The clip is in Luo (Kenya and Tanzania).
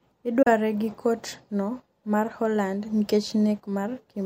idware gi kot no mar Holand nikech nek mar